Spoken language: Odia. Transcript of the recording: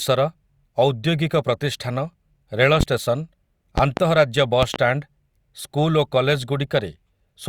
ପରିସର, ଔଦ୍ୟୋଗିକ ପ୍ରତିଷ୍ଠାନ, ରେଳ ଷ୍ଟେସନ, ଆନ୍ତଃରାଜ୍ୟ ବସଷ୍ଟାଣ୍ଡ, ସ୍କୁଲ ଓ କଲେଜଗୁଡ଼ିକରେ